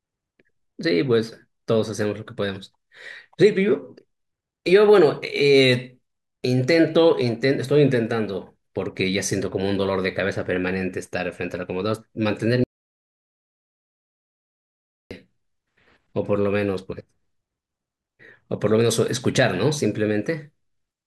Sí, pues todos hacemos lo que podemos. Sí, yo, yo bueno, eh, intento, inten- estoy intentando, porque ya siento como un dolor de cabeza permanente estar frente a la computadora, mantener pantalla, o por lo menos, pues, o por lo menos escuchar, ¿no? Simplemente.